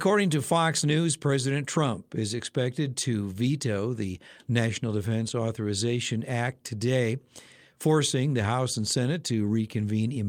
According to Fox News, President Trump is expected to veto the National Defense Authorization Act today, forcing the House and Senate to reconvene